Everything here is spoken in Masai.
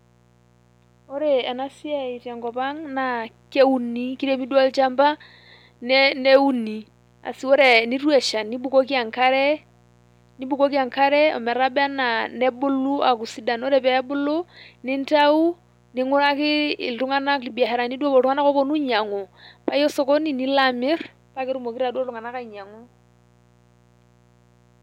Ore ena siai tenkopang naa kuni keiremi duo olchamba neuni arashuu ore teneitu esha nibukoki enkare ometabanaa nebulu aaku sidan ore pee ebulu nintau ning'uraki iltung'ana irbiasharani duo iltunganak ooponu ainyiang'u paaiya osokoni pailo amir peetumoki taaduo iltung'ana ainyiang'u.